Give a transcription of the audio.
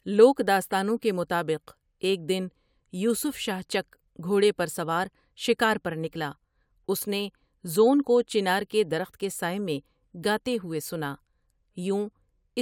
لوک داستانوں کے مطابق ، ایک دن یوسف شاہ چک گھوڑے پر سوار شکار پر نکلا اس نے زون کو چنار کے درخت کے سائے میں گاتے ہوئے سنا، یوں